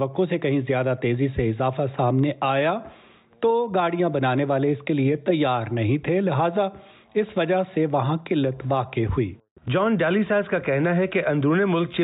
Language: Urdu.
توقع سے کہیں زیادہ تیزی سے اضافہ سامنے آیا تو گاڑیاں بنانے والے اس کے لیے تیار نہیں تھے لہٰذا اس وجہ سے وہاں قلت واقع ہوئی جان سائز کا کہنا ہے کہ اندرون ملک